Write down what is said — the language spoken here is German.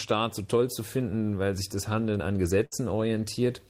so toll zu finden, weil sich das Handeln an Gesetzen orientiert.